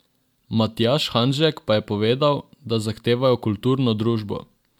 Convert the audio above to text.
Matjaž Hanžek pa je povedal, da zahtevajo kulturno družbo.